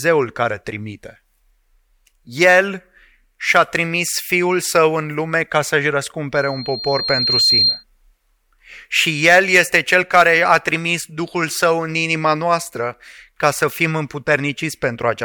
care trimite. El și-a trimis Fiul Său în lume ca să-și răscumpere un popor pentru sine. Și El este Cel care a trimis Duhul Său în inima noastră ca să fim împuterniciți pentru